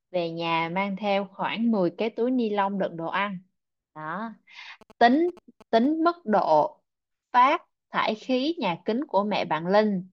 về nhà mang theo khoảng 10 cái túi ni lông đựng đồ ăn. Đó, tính tính mức độ phát thải khí nhà kính của mẹ bạn Linh.